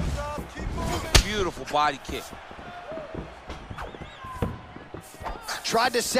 Beautiful body kick. Tried to set